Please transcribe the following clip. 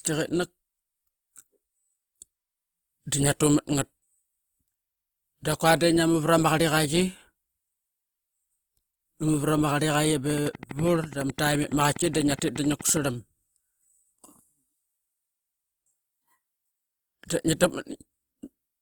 itnak di ngia tu mat ngat, da kua di ngia mu rat nganama qarliqai- ngia mu varama qarliqai bep bavurl, evep ma qati di ngia tit dingia kutsarlam. Da ngi takmat na